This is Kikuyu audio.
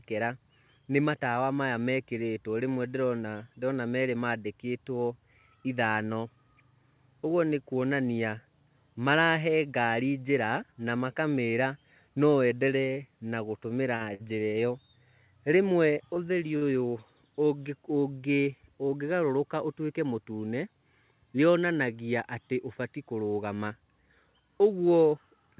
nĩ matawa maya mekĩrĩtwo. Rĩmwe ndĩrona ndĩrona merĩ mandĩkĩtwo ithano, ũguo nĩ kuonania marahe ngari njĩra na makamĩra no ĩenderee na gũtũmĩra njĩra ĩyo. Rĩmwe ũtheri ũyũ ũngĩgarũrũka ũtuĩke mũtune, yonanagia atĩ ũbatiĩ kũrũgama, ũguo